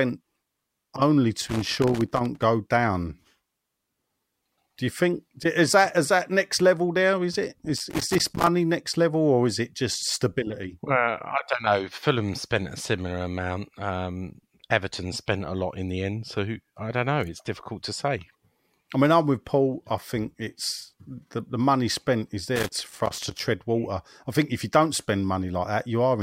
only to ensure we don't go down. Do you think is that is that next level now? Is it is is this money next level or is it just stability? Well, I don't know. Fulham spent a similar amount. Um, Everton spent a lot in the end, so who, I don't know. It's difficult to say. I mean, I'm with Paul. I think it's the, the money spent is there for us to tread water. I think if you don't spend money like that, you are